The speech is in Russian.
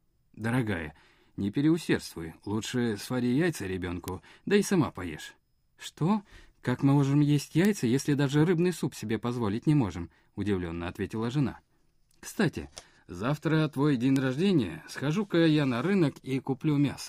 «Дорогая, не переусердствуй. Лучше свари яйца ребенку, да и сама поешь». «Что? «Как мы можем есть яйца, если даже рыбный суп себе позволить не можем?» — удивленно ответила жена. «Кстати, завтра твой день рождения. Схожу-ка я на рынок и куплю мясо».